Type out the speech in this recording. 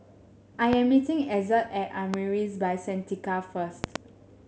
I am meeting Ezzard at Amaris By Santika first